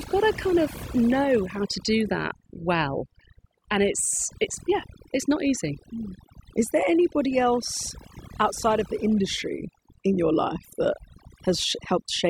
got to kind of know how to do that well and it's it's yeah it's not easy mm. is there anybody else outside of the industry in your life that has sh- helped shape